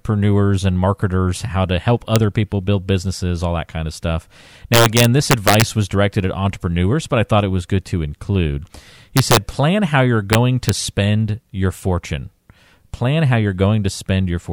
entrepreneurs and marketers how to help other people build businesses, all that kind of stuff. Now, again, this advice was directed at entrepreneurs, but I thought it was good to include. He said, Plan how you're going to spend your fortune. Plan how you're going to spend your